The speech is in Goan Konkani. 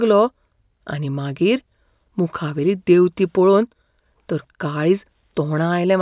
लागलो आनी मागीर मुखावेली देंवती पळोवन तर काळीज तोंडां आयलें